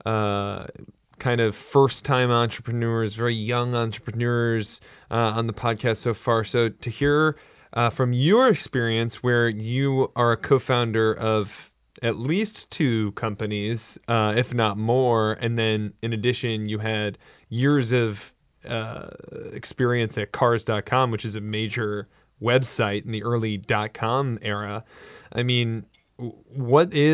uh, kind of first time entrepreneurs, very young entrepreneurs uh, on the podcast so far. So to hear uh, from your experience, where you are a co founder of at least two companies, uh, if not more, and then in addition, you had years of uh, experience at cars.com, which is a major website in the early dot com era. I mean, what